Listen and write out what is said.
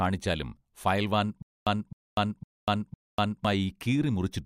കാണിച്ചാലും ഫയൽവാൻ കീറി മുറിച്ചിട്ടു